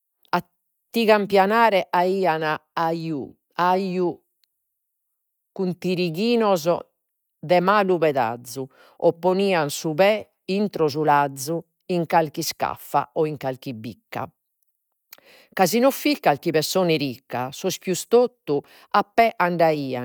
ti campianare aian cun tirighinos, de malu pedazzu, o ponias su pè intro su lazzu, in carchi iscaffa o in carchi bicca. Ca si no fit calchi pessone ricca, sos pius tottu a pè andaian,